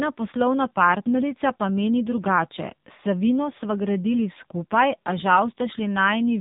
poslovna partnerica pa meni drugače: 'S Savino sva gradili skupaj, a žal sta šli najini